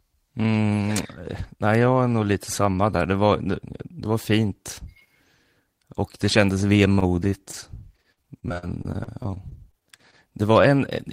Mm, nej, jag är nog lite samma där. Det var, det, det var fint. Och det kändes vemodigt. Men eh, ja. Det var en,